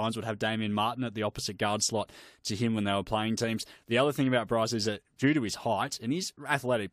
times would have Damian Martin at the opposite guard slot to him when they were playing teams. The other thing about Bryce is that due to his height, and he's athletic,